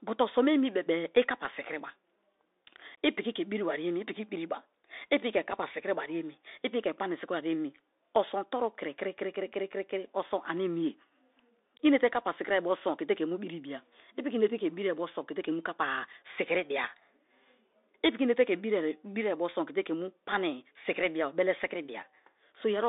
But oso̱n me emi bebe-e i̱ kapa sikiriba i piki ke biriba re emi i̱ piki biriba, i piki ke kapa sikiri-bare emi, i piki ke panị si̱ki̱ri̱-bare emi, oson toru kiri-kiri-kiri, kiri ane emi ye. I inete kapa sikirie bo oson ke mu biribiya i piki inete i ke mu birie be oson ke mu kapa sikiribia, i piki inete i ke birie bo oson ke mu pani sikiribia, bele sikiribia. So yeri